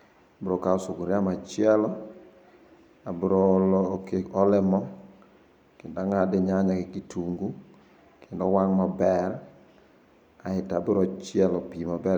abiro kawo sufuria machielo, abro ole mo kendo ang'ado nyanya gi kitunguu kendo wang' maber aeto abiro chielo pii maber